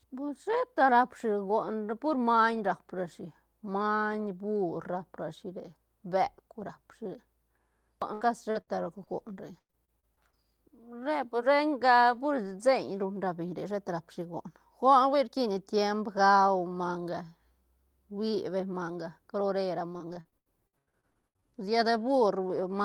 pues sheta rap shi goon pur maiñ rap rashi maiñ, bur rap rashi re beuk rap rashi re ah a casi sheta ru goon re- re por renca pur seiñ ruñ ra beñ re sheta rap shi goon- goon hui rquiñ ne tiemp gau manga hui beñ manga caro re ra manga lla de bur hui